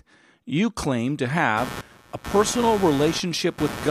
You claim to have a personal relationship with